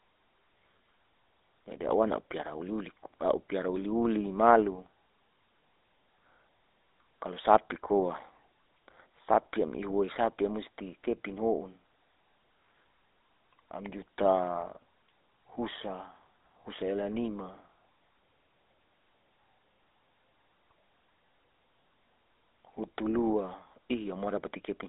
jadi a'u wan a'u piara auliuli, ma'lu, kalo sapi koa, sapi a'u ihuwo sapi'a musti kepin houn, am juta husa, husa ialanima, hutulua ihya modapa kepin